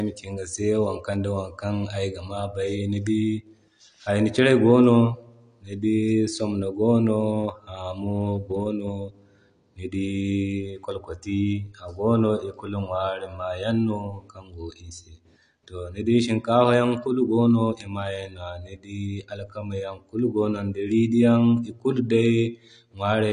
ayama ci iŋga se wokan ma wokan Yan ayga bay. Ni dii hayni kiraya gono. Ni dii somono goono. Haamo goono. Ni dii kwalkwati a gono. Ikulu ŋwari mayan no kan go iri se. To ni dii shikafa yaŋ kulu gono imaa yaŋ no. Ni dii alkama yaŋ kulu gono ŋda ridiyan ikulu day ŋwarey